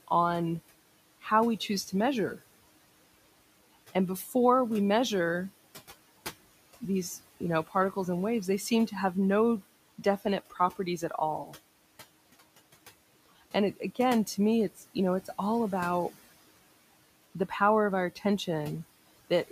on how we choose to measure. And before we measure these, you know, particles and waves, they seem to have no definite properties at all. And it, again, to me, it's, you know, it's all about the power of our attention that